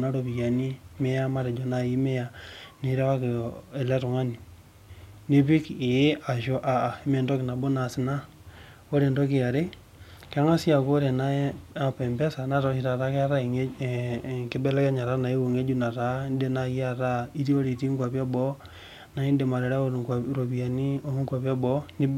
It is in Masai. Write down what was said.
ropiyani matejo mia mipik ee ashu aa ore entoki eare kengas aaku ore ena app empesa na ore iti nkwapi eboo na idim atereu ropiyani onkwapi eboo